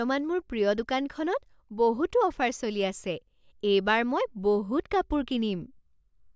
মোৰ প্ৰিয় দোকানখনত বহুতো অফাৰ চলি আছে। এইবাৰ মই বহুত কাপোৰ কিনিম।